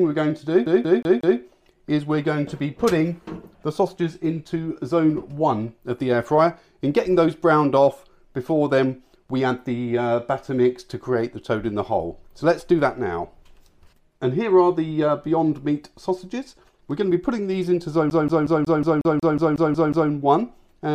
we're going to do is we're going to be putting the sausages into zone one of the air fryer and getting those browned off before then we add the uh, batter mix to create the toad in the hole. So let's do that now. And here are the uh, Beyond Meat sausages. We're going to be putting these into zone one